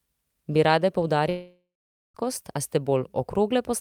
Bi rade poudarile ženskost, a ste bolj okrogle